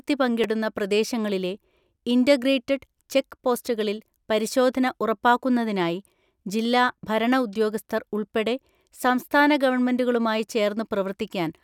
പങ്കിടുന്ന പ്രദേശങ്ങളിലെ, integrated check പോസ്റ്റുകളില് പരിശോധന ഉറപ്പാക്കുന്നതിനായി, ജില്ലാ ഭരണ ഉദ്യോഗസ്ഥർ ഉൾപ്പെടെ സംസ്ഥാന ഗവണ്മെന്റുകളുമായി ചേര്ന്നു പ്രവര്ത്തിക്കാന്